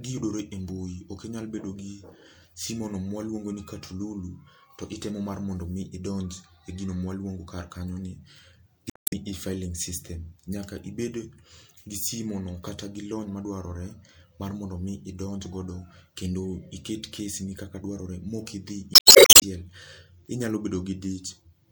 giyudore e mbui ok inyal bedo gi simo no mwaluongo ni katululu to itemo mar mondo mi idonj e gino mwaluongo kar kanyo ni, ni efiling system, nyaka ibed gi simo no kata gilony madwarore mar mondo mi idonj godo kendo iket case ni kaka dwarore mok idhi kachiel. Inyalo bedo gi dich